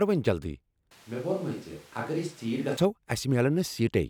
وۄنۍ جلدی! مےٚ ووٚنمے ژےٚ اگر أسۍ ژیرۍ گژھو اسہ میلن نہٕ سیٖٹے۔